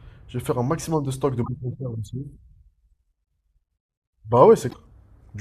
Je vais faire un maximum de stock de de conserve aussi. Bah ouais, c'est Du